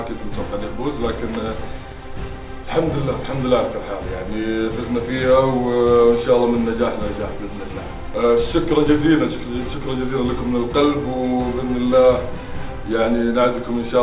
كنت متوقع اني لكن الحمد لله الحمد لله على كل حال يعني فزنا فيها وان شاء الله من نجاح لنجاح باذن الله. آه، شكرا جزيلا شكرا جزيلا لكم من القلب وباذن الله يعني نعدكم ان شاء